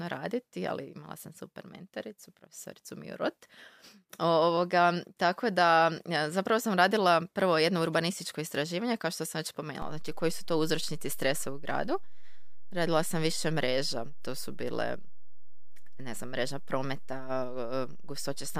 raditi, ali imala sam super mentoricu, profesoricu Miju Rot. Ovoga, tako da zapravo sam radila prvo jedno urbanističko istraživanje, kao što sam već pomenula, znači koji su to uzročnici stresa u gradu. Radila sam više mreža, to su bile ne znam, mreža prometa, gustoće